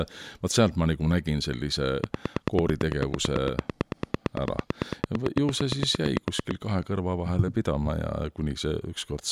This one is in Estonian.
vot sealt ma nagu nägin sellise kooritegevuse ära. ju see siis jäi kuskil kahe kõrva vahele pidama ja kuni see ükskord